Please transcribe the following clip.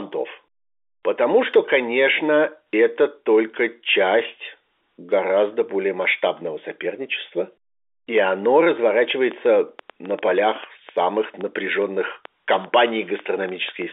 понтов. Потому что, конечно, это только часть гораздо более масштабного соперничества, и оно разворачивается на полях самых напряженных компании гастрономической